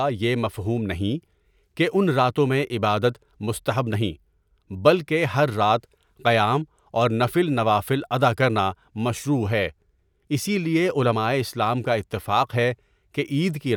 یہ مفہوم نہیں کہ ان راتوں میں عبادت مستحب نہیں، بلکہ ہر رات قيام اور نفل نوافل ادا كرنا مشروع ہے اسی لیے علمائے اسلام کا اتفاق ہے کہ عيد کی